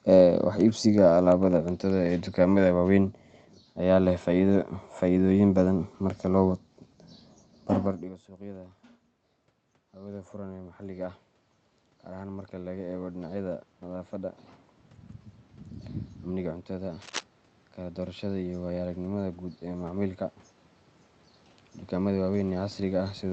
Wax iibsiga alaabada cuntada ee dukaamada waaweyn ayaa leh faa’iidooyin badan marka loo barbar dhigo suuqyada hawada furan ee maxalliga ah, gaar ahaan marka laga eego dhinacyada nadaafadda, amniga cuntada, kala-doorashada, iyo waayo-aragnimada guud ee macaamilka. Dukaamada waaweyn ee casriga ah, sida